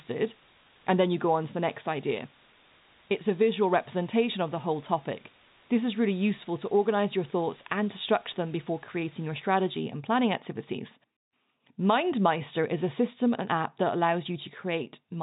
and then you go on to the next idea. It's a visual representation of the whole topic. This is really useful to organise your thoughts and to structure them before creating your strategy and planning activities. MindMeister is a system and app that allows you to create